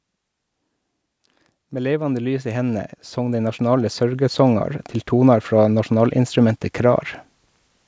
Med levande lys i hendene song dei nasjonale sørgesongar til tonar frå nasjonalinstrumentet krar.